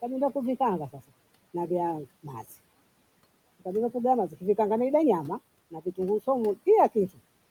kamenda kuvipanga sasa, namwambia mazi, nkamwambia napogana zikivika ngamie da nyama, na vitunguu swaumu kia kitu